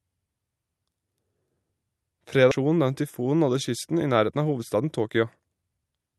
Fredag person da en tyfon nådde kysten i nærheten av hovedstaden Tokyo.